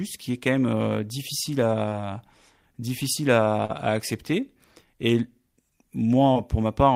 qui est quand même euh, difficile, à, difficile à, accepter. Et moi, pour ma part,